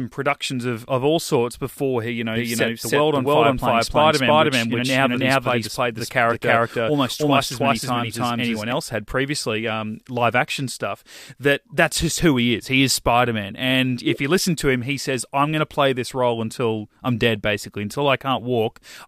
and productions of, of all sorts before he, you know, set the world on fire playing Spider Man, which, you know, now that he's played this, the character almost twice as many times as anyone else had previously, um, live action stuff, that that's just who he is. He is Spider Man. And if you listen to him, he says, I'm going to play this role until I'm dead, basically. Until I can't walk,